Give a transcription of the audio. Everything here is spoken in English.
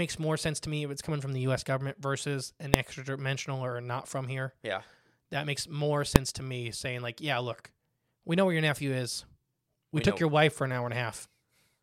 makes more sense to me if it's coming from the U.S. government versus an extradimensional or not from here. Yeah, that makes more sense to me. Saying like, yeah, look, we know where your nephew is. We, we took know. your wife for an hour and a half